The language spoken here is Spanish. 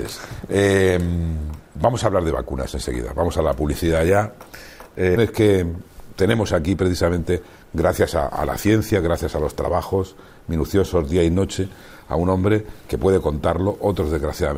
Eh, vamos a hablar de vacunas enseguida, vamos a la publicidad ya. Eh, lecciones que tenemos aquí precisamente, gracias a la ciencia, gracias a los trabajos minuciosos día y noche, a un hombre que puede contarlo, otros